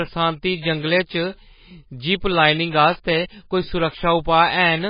बरसाती-जंगलै च ज़िप-लाइनिंग आस्तै कोई सुरक्षा उपाऽ हैन?